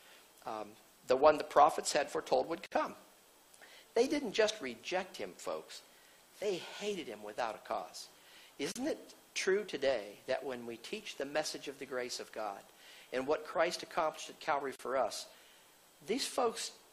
Um, the one the prophets had foretold would come. They didn't just reject him, folks, they hated him without a cause. Isn't it true today that when we teach the message of the grace of God and what Christ accomplished at Calvary for us, these folks,